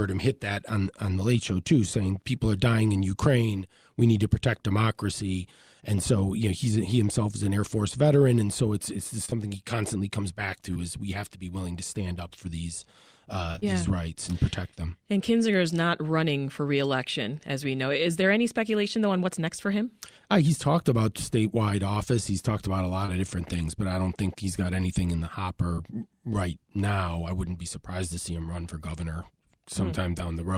heard him hit that on, on The Late Show, too, saying people are dying in Ukraine. We need to protect democracy. And so, you know, he's, he himself is an Air Force veteran. And so it's, it's something he constantly comes back to is we have to be willing to stand up for these uh, yeah. these rights and protect them. And Kinzinger is not running for reelection, as we know. Is there any speculation, though, on what's next for him? Uh, he's talked about statewide office. He's talked about a lot of different things, but I don't think he's got anything in the hopper right now. I wouldn't be surprised to see him run for governor sometime mm. down the